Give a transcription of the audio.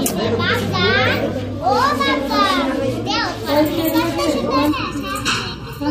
আপনারা কি